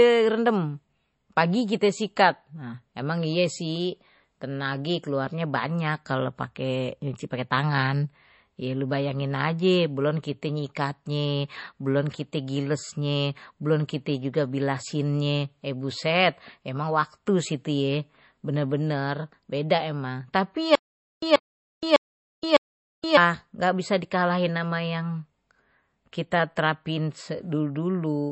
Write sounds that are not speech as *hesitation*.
kita rendam pagi kita sikat emang iya sih tenage keluarnye banyak kalo nyuci pake pakai tangan, lu bayangin aje belum kite nyikatnye belon kite gilasnye belum kite juga bilasisnnye *hesitation* buset emang waktu si *hesitation* bener bener beda emang tapi susah enggak bisa dikalahin sama yang kita terapin dulu